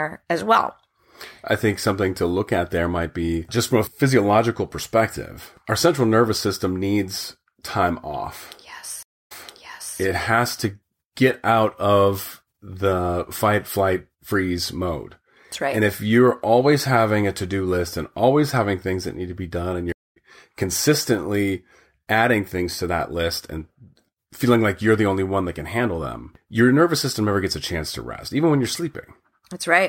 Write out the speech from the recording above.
there as well. I think something to look at there might be just from a physiological perspective, our central nervous system needs time off. Yes. It has to get out of the fight, flight, freeze mode. That's right. And if you're always having a to do list and always having things that need to be done and you're consistently adding things to that list and feeling like you're the only one that can handle them, your nervous system never gets a chance to rest, even when you're sleeping. That's right.